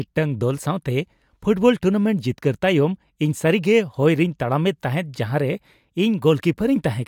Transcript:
ᱢᱤᱫᱴᱟᱝ ᱫᱚᱞ ᱥᱟᱶᱛᱮ ᱯᱷᱩᱴᱵᱚᱞ ᱴᱩᱨᱱᱟᱢᱮᱱᱴ ᱡᱤᱛᱠᱟᱹᱨ ᱛᱟᱭᱚᱢ, ᱤᱧ ᱥᱟᱹᱨᱤᱜᱮ ᱦᱚᱭ ᱨᱮᱧ ᱛᱟᱲᱟᱢᱮᱫ ᱛᱟᱦᱮᱸᱜ ᱡᱟᱦᱟᱸᱨᱮ ᱤᱧ ᱜᱳᱞᱤᱠᱯᱟᱨ ᱤᱧ ᱛᱟᱦᱮᱸ